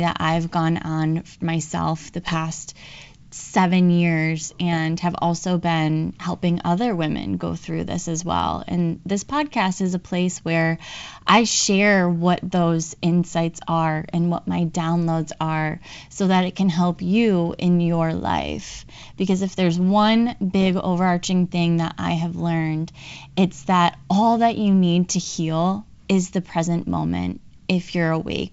that I've gone on myself the past seven years and have also been helping other women go through this as well. And this podcast is a place where I share what those insights are and what my downloads are so that it can help you in your life. Because if there's one big overarching thing that I have learned, it's that all that you need to heal is the present moment if you're awake